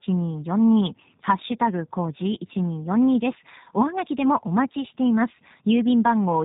ー1242。ハッシュタグコージー1242です。おはがきでもお待ちしています。郵便番号